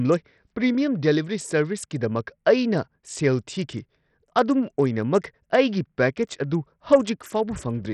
ꯉꯝꯂꯣꯏ! Premium delivery ꯁꯔꯚꯤꯁꯀꯤꯗꯃꯛ ꯑꯩꯅ ꯁꯦꯜ ꯊꯤꯈꯤ, ꯑꯗꯨꯝ ꯑꯣꯏꯅꯃꯛ ꯑꯩꯒꯤ ꯄꯦꯀꯦꯖ ꯑꯗꯨ ꯍꯧꯖꯤꯛ ꯐꯥꯎꯕ ꯐꯪꯗ꯭ꯔꯤ!